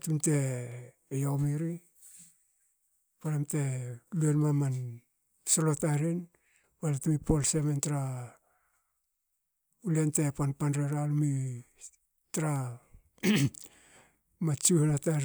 katun te yomi ri balam te luenma man slo taren balam tme polse men tra ulen te fund fund reralam tra mats tsuhana taren